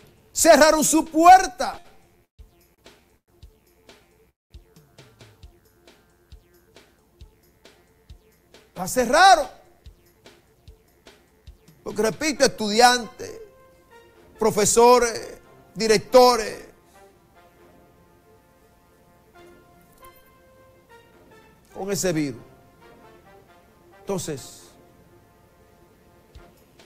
cerraron su puerta. La cerraron. Porque repito, estudiantes, profesores, directores, con ese virus. Entonces,